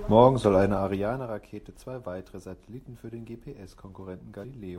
Morgen soll eine Ariane-Rakete zwei weitere Satelliten für den GPS-Konkurrenten Galileo